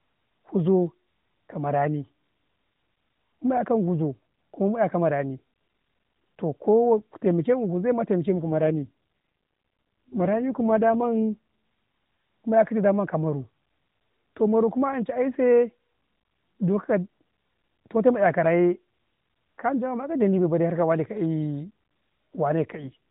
huzoo kama ranii ma'yakau huzoo kuma ma`yakau ma ranii, toh ko ku taimakemu huzoo ku taimakemu ma ranii, ma rani kuma damann, mu 'yakatau daman ka maruu toh maruu kuma ancai ayy sai dokau totee ma 'yakara 'yee, kanjawa ma ka jami bay bare ka wali ka'eeh wane ka ka'i